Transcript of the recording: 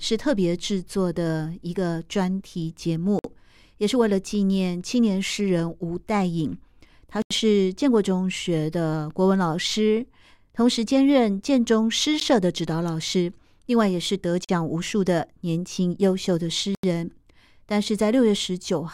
是特别制作的一个专题节目，也是为了纪念青年诗人吴代颖。他是建国中学的国文老师，同时兼任建中诗社的指导老师，另外也是得奖无数的年轻优秀的诗人。但是在六月十九